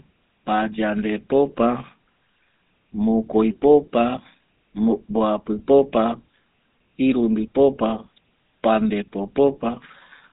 payandepopa, mokoipopa, mbuapipopa, irundipopa, pandepopopa,